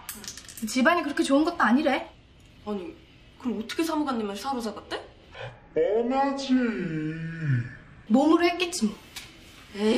집안이 그렇게 좋은 것도 아니래. 아니 그럼 어떻게 사무관님을 사로잡았대? 아, 뻔하지. 몸으로 했겠지 뭐.